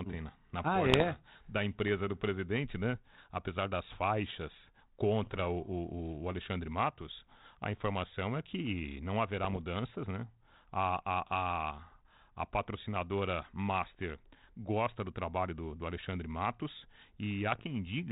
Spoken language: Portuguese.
ontem na, na ah, porta é? da, da, empresa do presidente, né? Apesar das faixas contra o, o, o Alexandre Matos, a informação é que não haverá mudanças, né? a, a, a a patrocinadora Master gosta do trabalho do, do Alexandre Matos e há quem diga